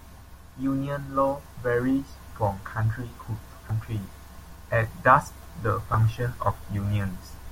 Union law varies from country to country, as does the function of unions.